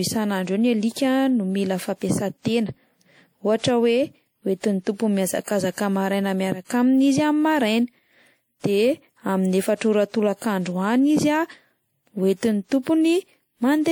isan'andro eo ny alika no mila fampiasan-tena, ohatra hoe hoentin'ny tompony mihazakazaka maraina miaraka aminy izy amin'ny maraina, de amin'ny efatra ora tolakandro any izy a hoentin'ny tompony